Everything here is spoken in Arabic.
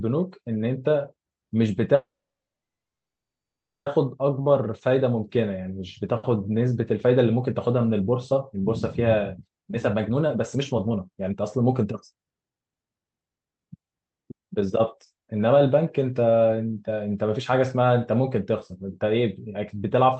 البنوك ان انت مش بتاخد اكبر فايده ممكنه يعني مش بتاخد نسبه الفايده اللي ممكن تاخدها من البورصه البورصه فيها نسب مجنونه بس مش مضمونه يعني انت اصلا ممكن تخسر بالظبط انما البنك انت انت انت ما فيش حاجه اسمها انت ممكن تخسر انت ايه بتلعب في